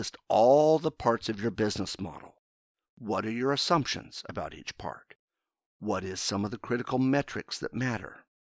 List all the parts of your business model. What are your assumptions about each part? What is some of the critical metrics that matter?